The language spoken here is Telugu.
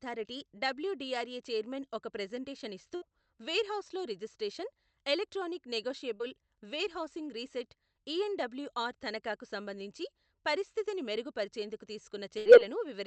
authority W DR A chairman ఒక ప్రెజెంటేషన్ ఇస్తూ, వేర్ హౌస్ల registration, electronic negotiable warehousing receipt ENWR తనఖాకు సంబంధించి పరిస్థితిని మెరుగు పరిచేందుకు తీసుకున్న చర్యలను